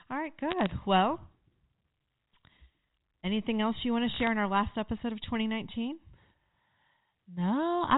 All right, good. Well, anything else you want to share in our last episode of 2019? No, I